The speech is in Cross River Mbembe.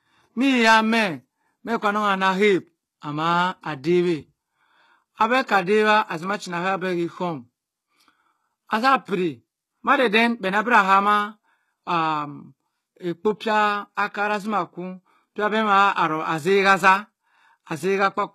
miyan meh, meh kwa anong hap amah adewe abeh ka dewah azima aza kabeh hicom aza piri maden den be nah bira hama ahm ekpo pkia acara zima kwu abeh ma zeha aza, azeha akpa